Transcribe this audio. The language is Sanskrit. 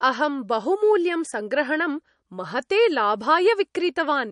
अहं बहुमूल्यं सङ्ग्रहणं महते लाभाय विक्रीतवान्।